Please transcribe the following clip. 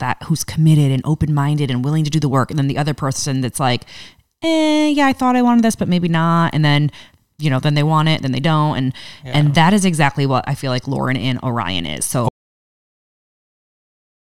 that who's committed and open-minded and willing to do the work and then the other person that's like, "Eh, yeah, I thought I wanted this, but maybe not." And then you know, then they want it, then they don't, and yeah. and that is exactly what I feel like Lauren and Orion is. So